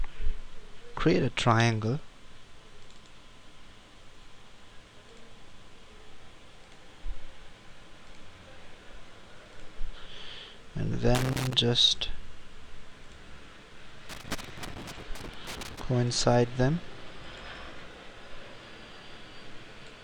create a triangle and then just coincide them